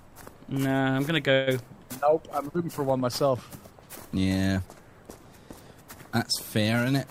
Nah, I'm gonna go. Nope, I'm looking for one myself. Yeah. That's fair, isn't it?